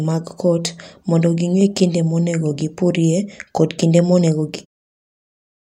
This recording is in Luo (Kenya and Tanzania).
mag kot mondo ging'e kinde monego gipurie kod kinde monego gikie cham.